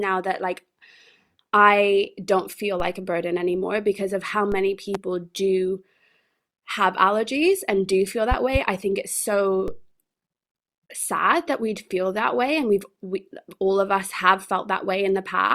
now that like I don't feel like a burden anymore because of how many people do have allergies and do feel that way. I think it's so sad that we'd feel that way and we've we, all of us have felt that way in the past